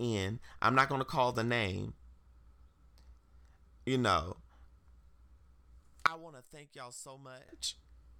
in. I'm not going to call the name. You know, I want to thank y'all so much